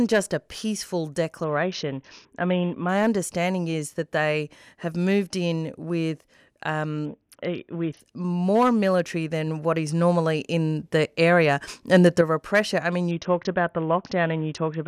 just a peaceful declaration. I mean, my understanding is that they have moved in with um, uh, with more military than what is normally in the area, and that the repression. I mean, you talked about the lockdown and you talked